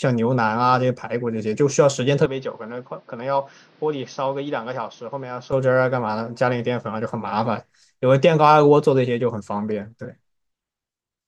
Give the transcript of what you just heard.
像牛腩啊这些排骨这些，就需要时间特别久，可能快可能要锅里烧个一两个小时，后面要收汁儿啊干嘛的，加点淀粉啊就很麻烦。有个电高压锅做这些就很方便，对，